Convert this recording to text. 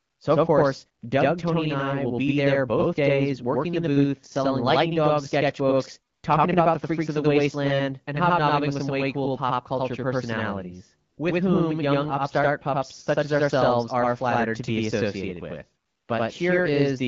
So, of course, Doug, Tony, and I will be there both days, working the booth, selling Lightning Dog sketchbooks, talking about the freaks of the wasteland, and hobnobbing with some way cool pop culture personalities, with whom young upstart pups such as ourselves are flattered to be associated with. But here is